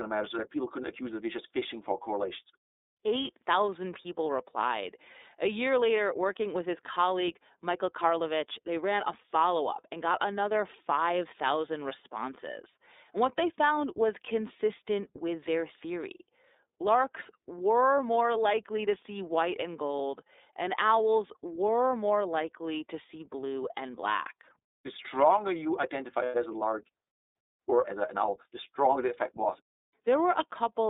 going to matter so that people couldn't accuse us of just fishing for correlations. 8,000 people replied. A year later, working with his colleague Michael Karlovich, they ran a follow up and got another 5,000 responses. And what they found was consistent with their theory. Larks were more likely to see white and gold, and owls were more likely to see blue and black. The stronger you identify as a lark, or as an owl, the stronger the effect was. There were a couple